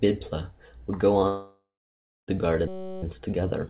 Biddulph would go on the gardens together.